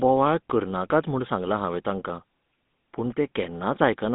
बोवाळ करनाकात म्हूण सांगलां हांवें तांकां, पूण ते केन्नाच आयकनात.